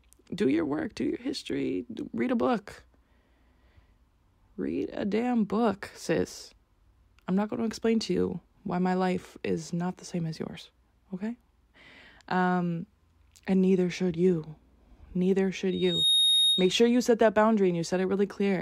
do your work, do your history, read a book. Read a damn book, sis. I'm not going to explain to you why my life is not the same as yours, okay? Um, and neither should you. Neither should you. Make sure you set that boundary and you set it really clear.